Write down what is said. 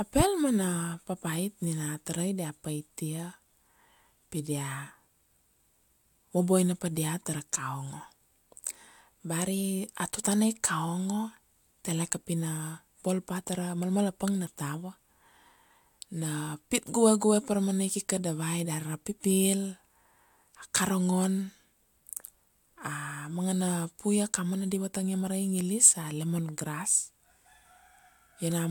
pel mana papait nina a tarai dia patia, pi dia vaboina pa diat tara kaongo. Bari a tutana i kaongo, tele ke pina bol pa tara malmalapang na tawa, na pit guegue para mana ikika dawai dara a pipil, a karangon, a mana puia ka mana di vatangia mara ingilis a lemon grass, io